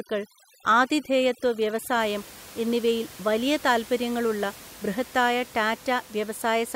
ആതിഥേയത്വ വ്യവസായം എന്നിവയിൽ വലിയ താൽപ്പര്യങ്ങളുള്ള ബൃഹത്തായ ടാറ്റ വ്യവസായ